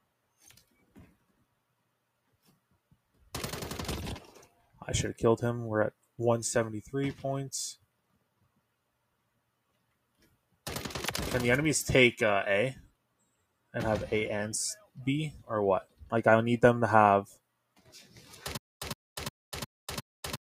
I should have killed him. We're at 173 points. Can the enemies take uh, A? And have A and B? Or what? Like, I need them to have